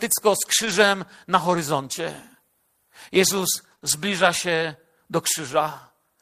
poetycko, z krzyżem na horyzoncie. Jezus zbliża się do krzyża.